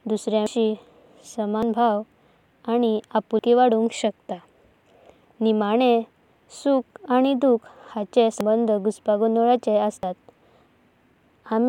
दुसरेया विषीं समनभाव आणी आपूळकी वाढूंका शकता। नियमानं सुख आणी दुख हांचो सम्बन्ध गुसापागोंडळाचे असता।